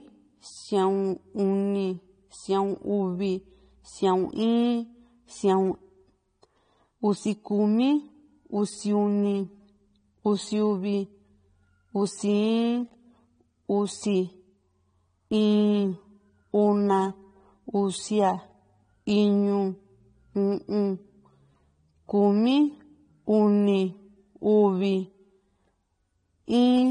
sia´un uni, sia´un uvi, sia´un in, sia´un, usi kumi, usi uni, usi uvi, usi in, usi, íín, una, usia, iñu, u´un, kumi, uni, uvi, in.